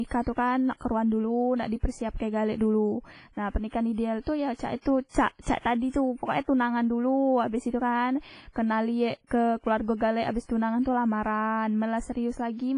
nikah tu kan nak kruan dulu nak di persiapke galek dulu nah pernikahan ideal tu yo cak itu cak cak tadi tu pokok e tunangan dulu abes itu kan kenali yek ke keluargo galek abis tunangan tu lamaran men la serius lagi